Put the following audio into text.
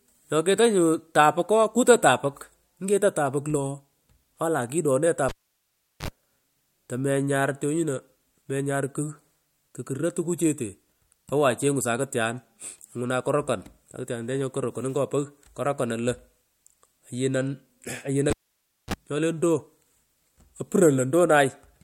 Toketo nyu tapuk ooh kuto tapuk nyi keto tapuk lo ooh olan kidone tomenyak buonyino tamenya kugh itokuuro tukuchete owan chengu sakutyan nguna akoro sakutyan nyokorokonoi ngonpogh. karokanan io yinan yinan nyole ndoo aputon ndonay